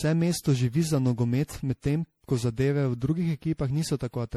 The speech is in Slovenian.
mesto živi za nogomet, medtem ko zadeve v drugih ekipah niso tako